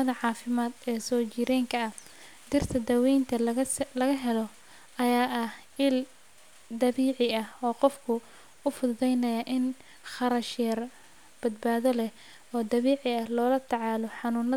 caafimaad ee soo jireenka ah. Dhirta daweynta laga helo ayaa ah il dabiici ah oo qofka u fududeynaya in si kharash yar, badbaado leh, oo dabiici ah loola tacaalo xanuunada